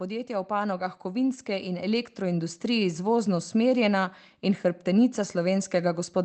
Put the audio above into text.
podjetja v panogah kovinske in elektroindustrije izvozno usmerjena in hrbtenica slovenskega